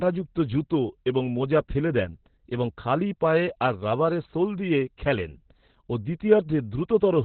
কাঁটাযুক্ত জুতো এবং মোজা ফেলে দেন এবং খালি পায়ে আর রাবারের সোল দিয়ে খেলেন ও দ্বিতীয়ার্ধে দ্রুততর